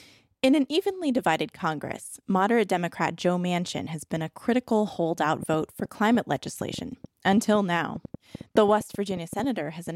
In an evenly divided Congress, moderate Democrat Joe Manchin has been a critical holdout vote for climate legislation, until now. The West Virginia senator has